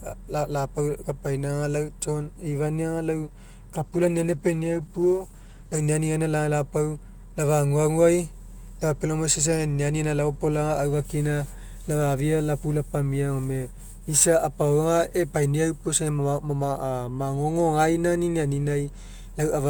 lapau kapaina aga lau john eifania aga kapula epeniau puo lau niniani gaina lagai lapau la efau aguagui isa ega niniani gaina laopolaga aufakina. Lafia lau apu lapamia. Gome isa apaoga lau epeniau puo gua a ma magogo gaina ninianinai lau afa